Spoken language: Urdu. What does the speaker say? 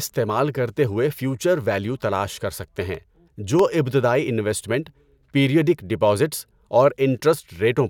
استعمال کرتے ہوئے فیوچر ویلیو تلاش کر سکتے ہیں جو ابتدائی انویسمنٹ، پیریوڈک ڈپازٹس اور انٹرسٹ ریٹوں